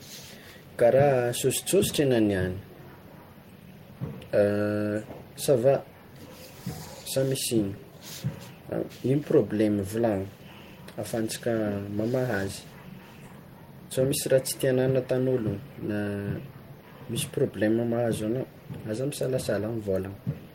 Kara sosotsosotra ana niany, ça va sa misy ino? Ino prôblemo volano, afahatsika mamaha azy, tso misy raha tsy tianao nataon'ologno, na misy prôblema mahazo anao aza misalasala mivôlagna.